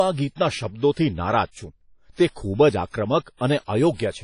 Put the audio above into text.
આ ગીતના શબ્દોથી નારાજ છું. તે ખૂબ જ આક્રમક અને અયોગ્ય છે.